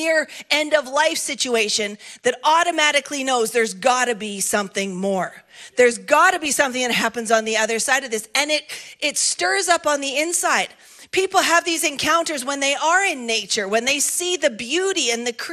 near end of life situation that automatically knows there's got to be something more. There's got to be something that happens on the other side of this. And it, it stirs up on the inside. People have these encounters when they are in nature, when they see the beauty and the